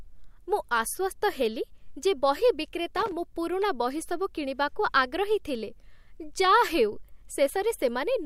ମୁଁ ଆଶ୍ୱସ୍ତ ହେଲି ଯେ ବହି ବିକ୍ରେତା ମୋ ପୁରୁଣା ବହିସବୁ କିଣିବାକୁ ଆଗ୍ରହୀ ଥିଲେ। ଯା'ହେଉ, ଶେଷରେ ସେମାନେ